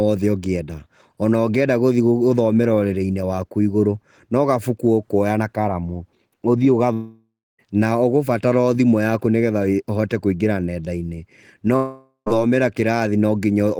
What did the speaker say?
mothe ũngĩenda. O na ũngĩenda gũthiĩ gũthomera urĩrĩ-inĩ wakũ. No gabuku ũkũoya na karamu, ũthiĩ ũgathome. Na ũgũbatara o thimũ yaku nĩgetha ũhote kũingĩra nenda-inĩ. No gũthomera kĩrathi, no nginya